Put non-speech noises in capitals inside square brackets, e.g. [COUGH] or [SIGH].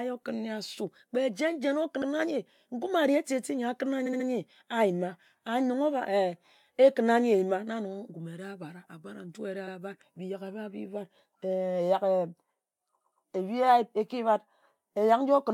ayi okǝn nyi asu, kpe jen, jen okǝn-na nyi, ngum ari ete-ti akǝnna nyi ayima ee na nong ekǝnna nyi eyi-ma na nong ngum ere abhara nju ere abhat, bi yak eba bi bhat na ee [HESITATION] eyak nji okǝnna